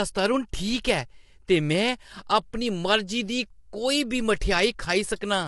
स्तर हून ठीक ऐ ते में अपनी मर्जी दी कोई बी मठेआई खाई सकनां।